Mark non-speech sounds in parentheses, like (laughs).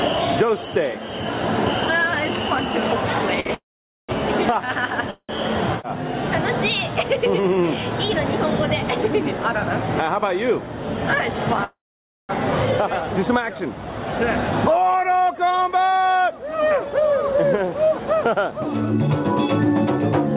どうして ah, It's fun to play 楽しい (laughs) (laughs) uh, How about you? Uh, it's fun Do some action Mortal Kombat!